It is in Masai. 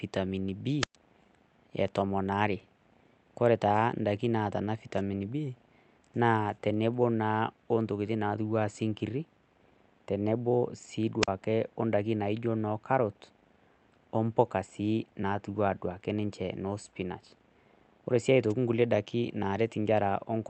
vitamin b e tomon are koree taa ndakin naata vitamin b naa teneboo naa ontokitin naatiwa anaa sinkiri tenebo sii oduake ondakin naijo noo carrots o mpukaa sii natiu anduaki ninche noo spinach oree sii aitoki nkulie dakin naret inkera